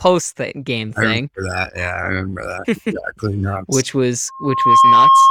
post th- game thing. that, yeah, I remember that. Exactly nuts. which was which was nuts.